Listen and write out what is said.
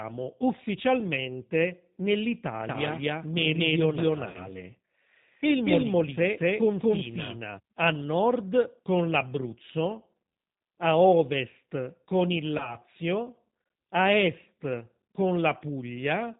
ufficialmente nell'Italia meridionale. Il Molise confina a nord con l'Abruzzo, a ovest con il Lazio, a est con la Puglia